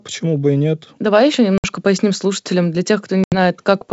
почему бы и нет. Давай еще немножко поясним слушателям, для тех, кто не знает, как